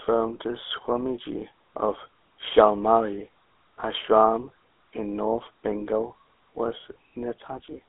confirm the Swamiji of Shaulmari Ashram in North Bengal was Netaji.